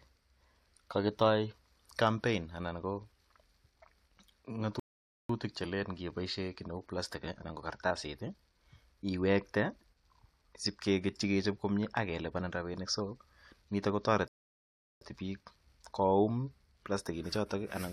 kakitoi kampein anan ko ng'atutik che len nggipaishe ki neu plastik anan ko kartasit iwekte asipkeketchi kechop komye ak kelipanin rapinik. So nitok ko tareti piik koum palstikishechotok anan